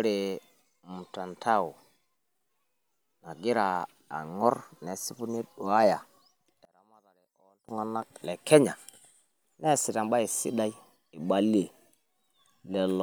ore ol mtandao egira aing'or nesipu neduaya eramatare oo iltung'anak le Kenya. Neasita embae sidai ibalie lelo